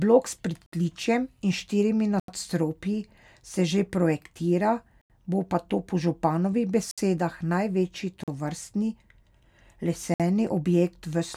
Blok s pritličjem in štirimi nadstropji se že projektira, bo pa to po županovih besedah največji tovrstni leseni objekt v